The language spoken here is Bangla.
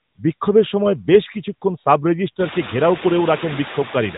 বিক্ষোভের সময়, বেশ কিছুক্ষণ, সাব রেজিস্ট্রারকে, ঘেরাও করেও রাখেন বিক্ষোভকারীরা